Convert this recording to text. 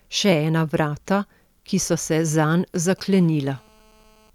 Še ena vrata, ki so se zanj zaklenila.